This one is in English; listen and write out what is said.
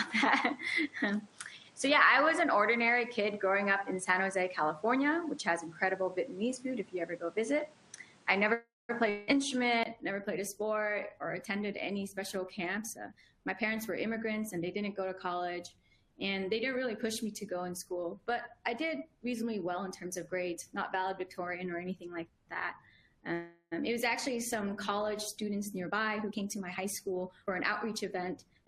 that. so yeah, I was an ordinary kid growing up in San Jose, California, which has incredible Vietnamese food if you ever go visit. I never played instrument, never played a sport, or attended any special camps. Uh, my parents were immigrants and they didn't go to college and they didn't really push me to go in school. But I did reasonably well in terms of grades, not valedictorian or anything like that. Um, it was actually some college students nearby who came to my high school for an outreach event